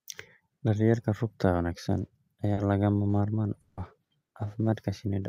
Daryeelka rugta wanaagsan ayaa lagama maarmaan ah caafimaadka shinnida.